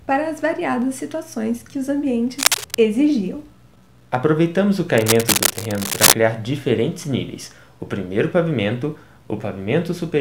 para as variadas situações que os ambientes exigiam. Aproveitamos o caimento do terreno para criar diferentes níveis: o primeiro pavimento, o pavimento